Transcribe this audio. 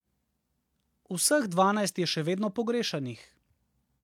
Vseh dvanajst je še vedno pogrešanih.